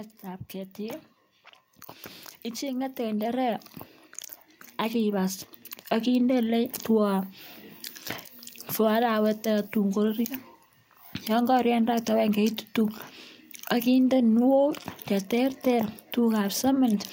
minetab ketik icheng'e tenderek ak kibas ak indee eletwon for arawet totun koruryo, yon koruryo en arawet akeng'e itutu ak kinde kinuok cheterter tukukab sementi